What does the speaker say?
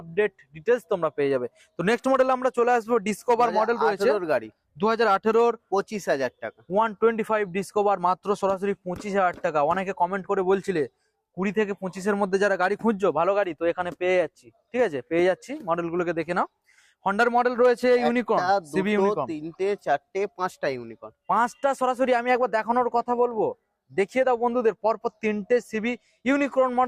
update details তোমরা পেয়ে যাবে তো নেক্সট মডেল আমরা চলে আসবো ডিসকভার মডেল রয়েছে গাড়ি দু হাজার আঠেরোর পঁচিশ হাজার টাকা ওয়ান টোয়েন্টি ফাইভ ডিসকভার মাত্র সরাসরি পঁচিশ হাজার টাকা অনেকে কমেন্ট করে বলছিলে কুড়ি থেকে এর মধ্যে যারা গাড়ি খুঁজছো ভালো গাড়ি তো এখানে পেয়ে যাচ্ছি ঠিক আছে পেয়ে যাচ্ছি মডেলগুলোকে দেখে নাও হন্ডার মডেল রয়েছে ইউনিকর্ন সিবি ইউনিকর্ন তিনটে চারটে পাঁচটা ইউনিকর্ন পাঁচটা সরাসরি আমি একবার দেখানোর কথা বলবো দেখিয়ে দাও বন্ধুদের পরপর তিনটে সিবি ইউনিক্রন মডেল